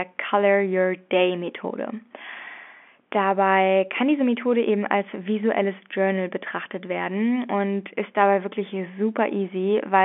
Color Your Day Methode. Dabei kann diese Methode eben als visuelles Journal betrachtet werden und ist dabei wirklich super easy, weil